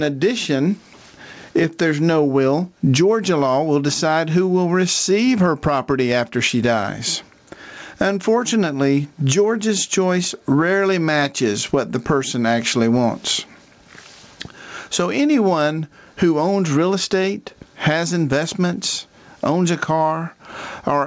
addition, if there's no will, Georgia law will decide who will receive her property after she dies. Unfortunately, Georgia's choice rarely matches what the person actually wants. So, anyone who owns real estate, has investments, owns a car, or